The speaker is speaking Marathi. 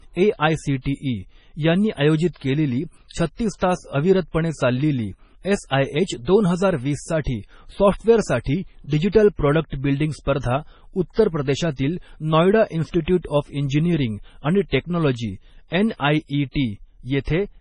एआयसीटीई यांनी आयोजित केलेली छत्तीस तास अविरतपणे चाललेली एसआयएच दोन हजार वीस साठी सॉफ्टवेअर साठी डिजिटल प्रॉडक्ट बिल्डींग स्पर्धा उत्तर प्रदेशातील नॉयडा इंन्सिट्यूट ऑफ इंजिनिअरिंग आणि टेक्नॉंलॉजी एनआयईटी येथे